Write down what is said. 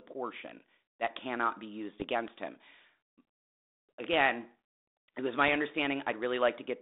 portion that cannot be used against him. Again, it was my understanding I'd really like to get